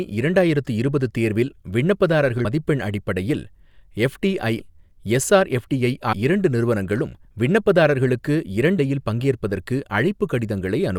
இரண்டாயிரத்து இருபது தேர்வில் விண்ணப்பதாரர்கள் மதிப்பெண் அடிப்படையில் எஃப்டிஐஐ, எஸ்ஆர்எஃப்டிஐ இரண்டு நிறுவனங்களும் விண்ணப்பதாரர்களுக்கு இரண்டாம் நிலையில் பங்கேற்பதற்கு அழைப்புக் கடிதங்களை